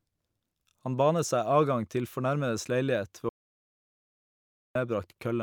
Han banet seg adgang til fornærmedes leilighet ved medbrakt kølle.